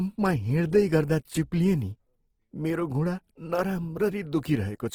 ऱ्याम्पमा हिँड्दै गर्दा चिप्लिएँ नि। मेरो घुँडा नराम्ररी दुखिरहेको